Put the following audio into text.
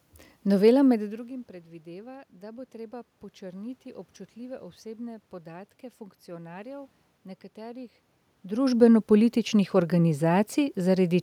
Novela med drugim predvideva, da bo treba počrniti občutljive osebne podatke funkcionarjev nekdanjih družbenopolitičnih organizacij, zaradi